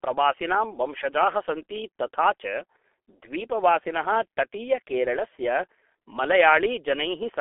प्रवासिनां वंशजाः सन्ति तथा च द्वीपवासिनः तटीयकेरळस्य मळयाळीजनैः